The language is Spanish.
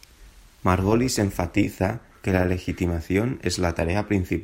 Margolis enfatiza que la legitimación es la tarea principal